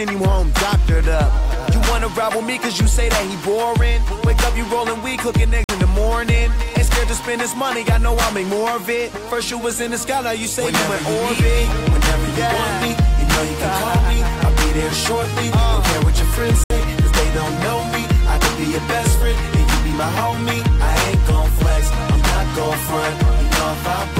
you home doctored up. You wanna rival with me cause you say that he boring. Wake up, you rollin' weed, cookin' eggs in the morning. Ain't scared to spend this money, I know I'll make more of it. First you was in the sky, now you say whenever you in orbit. whenever you yeah. want me, you know you can call me. I'll be there shortly. Uh. Don't care what your friends say.